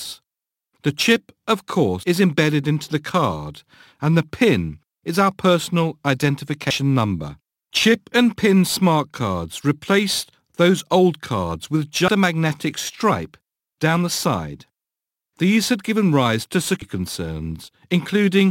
The chip, of course, is embedded into the card, and the PIN is our personal identification number. Chip and PIN smart cards replaced those old cards with just a magnetic stripe down the side. These had given rise to security concerns, including